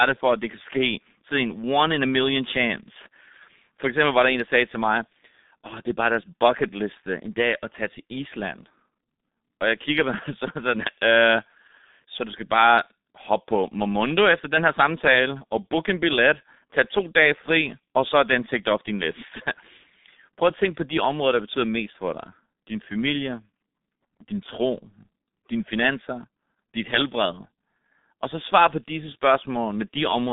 for, at det kan ske. Sådan en one in a million chance. For eksempel var der en, der sagde til mig, åh, det er bare deres bucket liste øh, en dag at tage til Island. Og jeg kigger på dig så sådan, øh, så du skal bare hoppe på Momondo efter den her samtale, og book en billet, tage to dage fri, og så er den tækket off din liste. Prøv at tænke på de områder, der betyder mest for dig. Din familie, din tro, dine finanser, dit helbred. Og så svar på disse spørgsmål med de områder